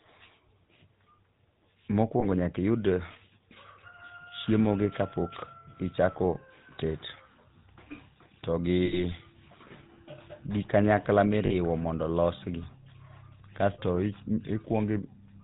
Mokwongo nyaka iyud chiemogi kapok ichako tet ,togi kanyakla miriwo mondo olosgi, kasto